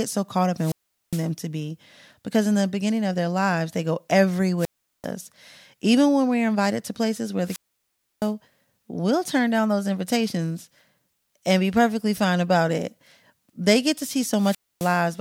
so caught up to be because in the beginning of their lives they go everywhere us. Even when we're invited to places where we'll turn down those invitations and be perfectly fine about it. They get to see so lives, but